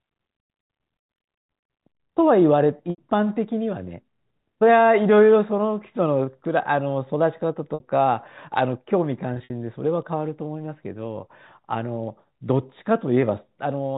とは言われ、一般的にはね、それはいろいろその人のくら、あの育ち方とか、あの興味関心でそれは変わると思いますけど、あのどっちかといえば、あの